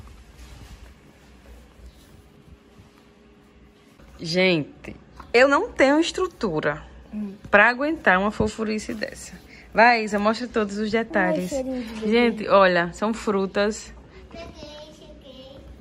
Gente, eu não tenho estrutura hum. para aguentar uma fofurice dessa. Vai, Isa, mostra todos os detalhes. gente, olha, são frutas.